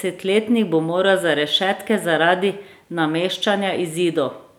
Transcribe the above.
bo moral za rešetke zaradi nameščanja izidov.